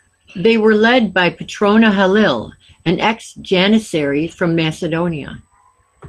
They were led by Patrona Halil, an ex-Janissary from Macedonia.